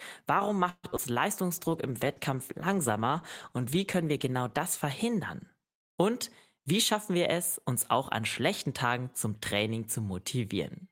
Warum macht uns Leistungsdruck im Wettkampf langsamer und wie können wir genau das verhindern? Und wie schaffen wir es, uns auch an schlechten Tagen zum Training zu motivieren?